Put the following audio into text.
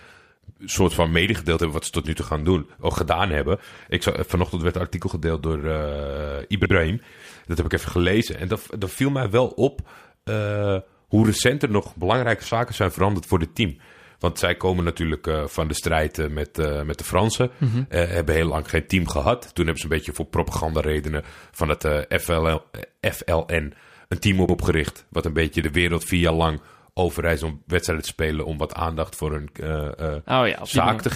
soort van medegedeeld hebben wat ze tot nu toe gaan doen, of gedaan hebben. Ik vanochtend werd artikel gedeeld door eh, Ibrahim. Dat heb ik even gelezen. En dat, dat viel mij wel op eh, hoe recent er nog belangrijke zaken zijn veranderd voor het team. Want zij komen natuurlijk eh, van de strijd met, uh, met de Fransen. Mhm. hebben heel lang geen team gehad. Toen hebben ze een beetje voor propaganda redenen van het FLN, FLN een team opgericht. Wat een beetje de wereld vier jaar lang om wedstrijden te spelen om wat aandacht voor hun eh, eh, oh zaak te